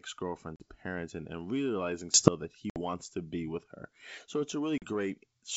ex girlfriend's parents, and, and realizing still that he wants to be with her. So it's a really great